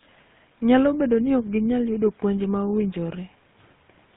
Nyalo bedo ni ok ginyal yudo puonj ma owinjore